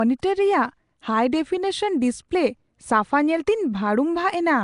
monitor ᱨᱮᱭᱟᱜ high definition display ᱥᱟᱯᱷᱟ ᱧᱮᱞᱛᱮᱧ ᱵᱷᱟᱹᱲᱩᱢᱵᱷᱟᱜ ᱮᱱᱟ